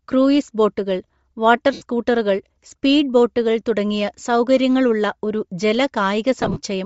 cruise ബോട്ടുകൾ, water സ്കൂട്ടറുകൾ, speed ബോട്ടുകൾ തുടങ്ങിയ സൗകര്യങ്ങളുള്ള ഒരു ജല കായിക സമുച്ചയം